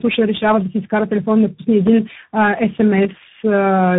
слуша, решава да си изкара телефон, да пусне един а, SMS, а,